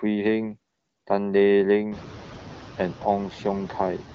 Quee Heng Tan Lee Leng and Ong Siong Kai